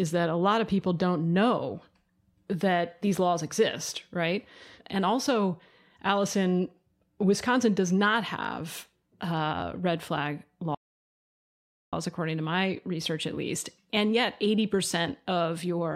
is that a lot of people don't know that these laws exist, right? And also, Allison, Wisconsin does not have uh, red flag laws laws, according to my research at least. And yet, 80% of your